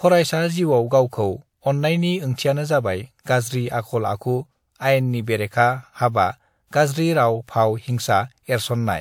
फरायसा जिउआव गावखौ अननायनि ओंथियानो जाबाय गाज्रि आखल आखु आयेननि बेरेखा हाबा गाज्रि राव भाव हिंसा एरसननाय